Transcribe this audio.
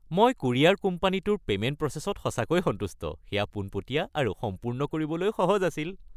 মই কুৰিয়াৰ কোম্পানীটোৰ পে'মেন্ট প্ৰচেছত সঁচাকৈয়ে সন্তুষ্ট। সেয়া পোনপটীয়া আৰু সম্পূৰ্ণ কৰিবলৈ সহজ আছিল।